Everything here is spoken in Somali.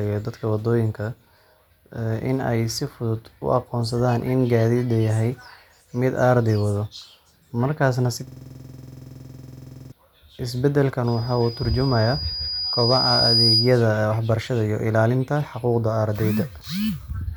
iyo dadka waddooyinka in ay si fudud u aqoonsadaan in gaadhigan yahay mid arday wado, markaasna si Isbedelkan wuxuu ka tarjumayaa kobaca adeegyada waxbarasho iyo ilaalinta xuquuqda ardayda.